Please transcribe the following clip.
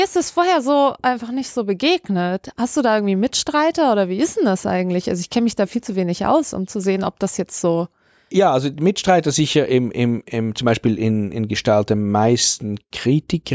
ist das vorher so einfach nicht so begegnet. Hast du da irgendwie Mitstreiter oder wie ist denn das eigentlich? Also ich kenne mich da viel zu wenig aus, um zu sehen, ob das jetzt so. Ja, also Mitstreiter sicher im, im, im zum Beispiel in, in Gestalt der meisten Kritikerinnen